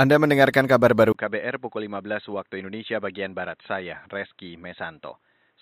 Anda mendengarkan kabar baru KBR pukul 15 waktu Indonesia bagian Barat saya, Reski Mesanto.